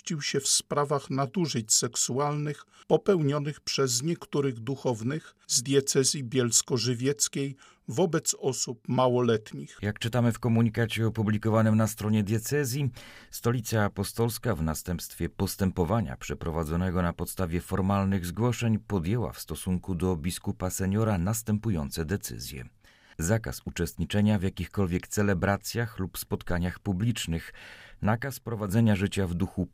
się w sprawach nadużyć seksualnych popełnionych przez niektórych duchownych z diecezji bielsko-żywieckiej wobec osób małoletnich. Jak czytamy w komunikacie opublikowanym na stronie diecezji, Stolica Apostolska w następstwie postępowania przeprowadzonego na podstawie formalnych zgłoszeń podjęła w stosunku do biskupa seniora następujące decyzje zakaz uczestniczenia w jakichkolwiek celebracjach lub spotkaniach publicznych, nakaz prowadzenia życia w duchu